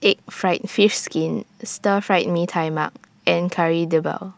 Egg Fried Fish Skin Stir Fried Mee Tai Mak and Kari Debal